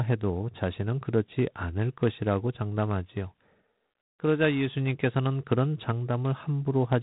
해도 자신은 그렇지 않을 것이라고 장담하지요. 그러자 예수님께서는 그런 장담을 함부로 하지